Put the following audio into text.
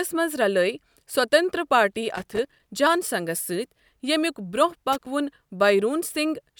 منٛز رلٲوۍ سوانتنترا پارٹی اتھٕ جان سَنگس سۭتۍ ییٚمیُک برۅنٛہہ پکہٕ وُن بھایرون سِنگ